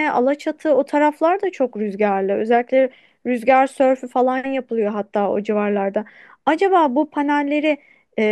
Alaçatı o taraflar da çok rüzgarlı. Özellikle rüzgar sörfü falan yapılıyor hatta o civarlarda. Acaba bu panelleri e,